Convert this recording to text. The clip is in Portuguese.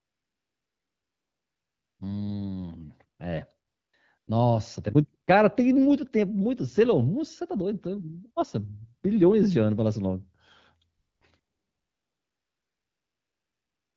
Hum, é. Nossa, tem muito. Cara, tem muito tempo, muito. Sailor Moon, você tá doido? Então, nossa, bilhões de anos pra lá esse nome.